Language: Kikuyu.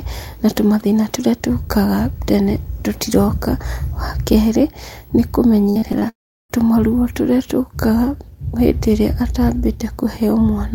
na tũmathĩna tũrĩa tũkaga tene tũtiroka. Wakerĩ nĩ kũmenyerera tũmaruo tũrĩa tũkaga hĩndĩ ĩrĩa atambĩte kũheo mwana,